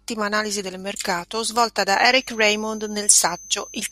analisi del mercato svolta da Eric Raymond nel saggio "Il